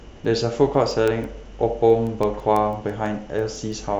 There IS A Food Court Selling Apom Berkuah behind Alcie's